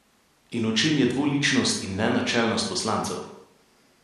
In v čem je dvoličnost in nenačelnost poslancev?